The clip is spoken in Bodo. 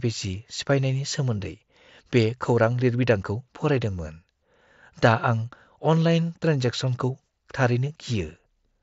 प्राइभेसि सिफायनायनि सोमोन्दै बे खौरां-लिरबिदांखौ फरायदोंमोन; दा आं अनलाइन ट्रेन्जेकसनखौ थारैनो गियो!